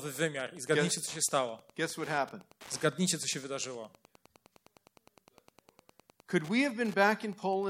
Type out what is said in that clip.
wymiar. I zgadnijcie, guess, co się stało. Guess what happened? Zgadnijcie, co się wydarzyło. Could we have been back in Poland